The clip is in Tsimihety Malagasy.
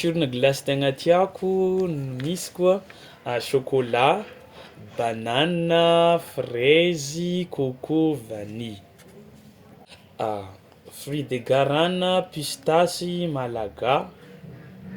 sironà gilasy tegna tiàko misy koa a chocolat, banane, fraizy, coco, vanille, fruit de garana, pistasy, malaga.